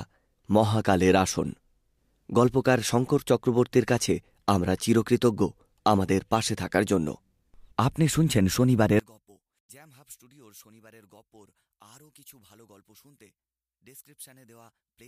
মহাকালের আসন গল্পকার শঙ্কর চক্রবর্তীর কাছে আমরা চিরকৃতজ্ঞ আমাদের পাশে থাকার জন্য আপনি শুনছেন শনিবারের গপ্প জ্যাম হাব স্টুডিওর শনিবারের গপ্পর আরও কিছু ভালো গল্প শুনতে ডিসক্রিপশানে দেওয়া